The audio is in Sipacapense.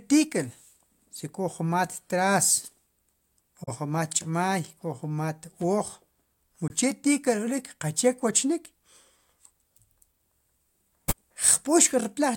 tike'l si ko ju mat tras o ju mat ch'maay ko ju mat ooj oche tikal ryolik qache kwochnik kjpuxkplajchi